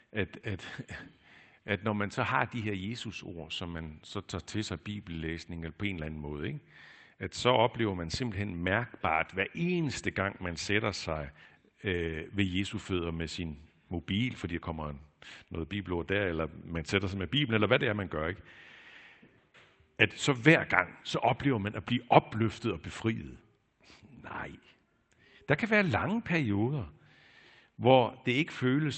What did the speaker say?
at, at at når man så har de her Jesusord, som man så tager til sig bibellæsning eller på en eller anden måde, ikke? at så oplever man simpelthen mærkbart, hver eneste gang man sætter sig øh, ved Jesu fødder med sin mobil, fordi der kommer noget bibelord der, eller man sætter sig med Bibelen, eller hvad det er, man gør, ikke? at så hver gang, så oplever man at blive opløftet og befriet. Nej. Der kan være lange perioder, hvor det ikke føles